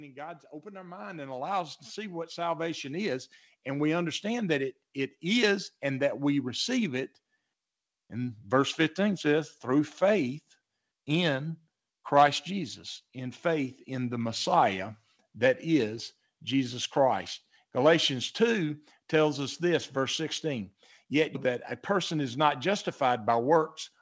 God's opened our mind and allows us to see what salvation is, and we understand that it it is, and that we receive it and verse 15 says, through faith in Christ Jesus, in faith in the Messiah that is Jesus Christ. Galatians 2 tells us this, verse 16 yet that a person is not justified by works